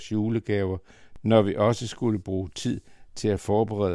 julegaver, når vi også skulle bruge tid til at forberede